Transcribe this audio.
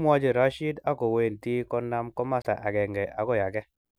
Kimwochi Rashid ako wentii konamkomosta akenge okoi age